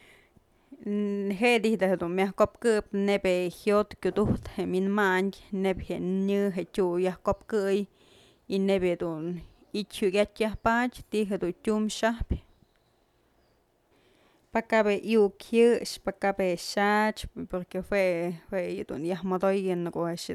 Je'e di'ij da'a dunmyaj kopkëbnebyë jyot kyudujtë je'e wi'inmayndë jë nyë jë tyu yaj kopkëy y neyb jedun i'ityë jukyatë yajpadyë ti'i jedun tyum xajpyë pakabë iuk jyëx pë kap je'e xyach porque jue jue yëdun yaj modoyë në ko'o a'ax